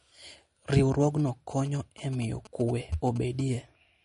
Riwruogno konyo e miyo kuwe obedie.